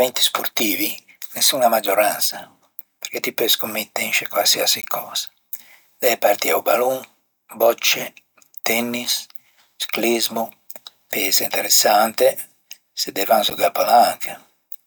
eventi sportivi son a maggioransa e ti peu scommette in sce quarsiasi cösa: e partie a-o ballon, bocce, tennis, çiclismo, peu ëse interessante se devan zeugâ palanche.